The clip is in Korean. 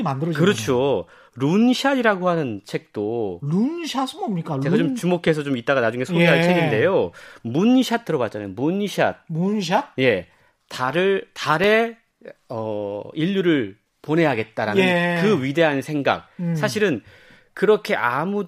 만들어지는 그렇죠. 룬샷이라고 하는 책도 룬샷은 뭡니까? 제가 좀 주목해서 좀 이따가 나중에 소개할 예. 책인데요. 문샷 들어봤잖아요. 문샷. 문샷? 예. 달을 달에 어 인류를 보내야겠다라는 예. 그 위대한 생각. 음. 사실은 그렇게 아무도